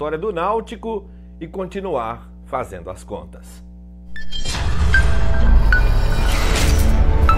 do Náutico e continuar fazendo as contas.